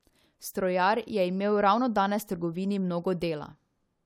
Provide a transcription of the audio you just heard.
Strojar je imel ravno danes v trgovini mnogo dela.